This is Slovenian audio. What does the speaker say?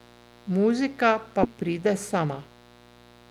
Muzika pa pride sama.